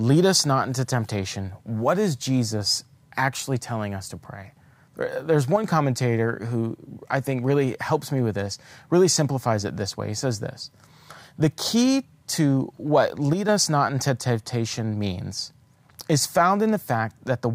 lead us not into temptation, what is Jesus actually telling us to pray? There's one commentator who I think really helps me with this, really simplifies it this way. He says this The key to what lead us not into temptation means is found in the fact that the